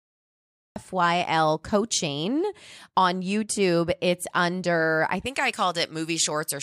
FYL Coaching on YouTube, it's under, I think I called it movie shorts or